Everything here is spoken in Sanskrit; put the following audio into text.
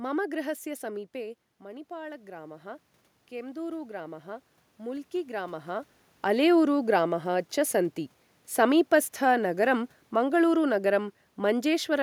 मम गृहस्य समीपे मणिपालग्रामः केम्दूरुग्रामः मुल्किग्रामः अलेऊरुग्रामः च सन्ति समीपस्थ नगरं मङ्गलूरुनगरम् मञ्जेश्वरनगरम्